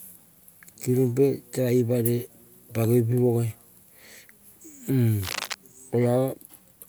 pangoi pi boge kola